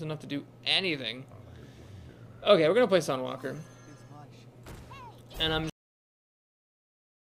enough to do anything. Okay, we're gonna play Sunwalker. And I'm just